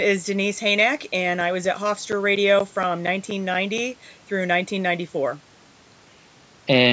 is Denyse Haynak, and I was at Hofstra Radio from 1990 through 1994.